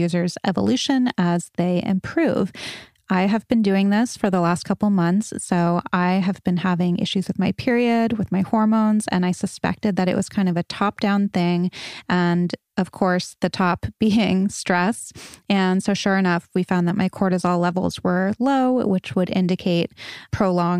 user's evolution as they improve. I have been doing this for the last couple months. So I have been having issues with my period, with my hormones, and I suspected that it was kind of a top down thing. And of course, the top being stress. And so, sure enough, we found that my cortisol levels were low, which would indicate prolonged